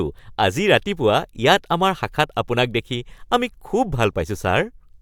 আজি ৰাতিপুৱা ইয়াত আমাৰ শাখাত আপোনাক দেখি আমি খুব ভাল পাইছোঁ, ছাৰ! (বেংক ক্লাৰ্ক)